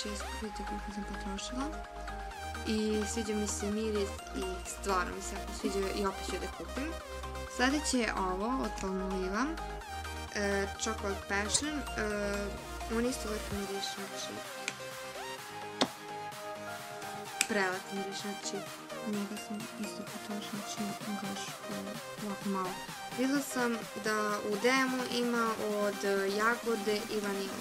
skupite koliko sam potrošila. I sviđa mi se miris i stvarno mi se jako sviđa i opet ću da kupim. Sljedeće je ovo od Palmoliva, e, Chocolate Passion, e, oni su vrtni mirišnjači. Prelatni mirišnjači. Njega sam isto potrošila čim gaš ovako malo. Vidjela sam da u demo ima od jagode i vanile